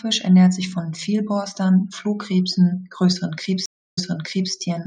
ernährt sich von Vielborstern, Flohkrebsen, größeren Krebstieren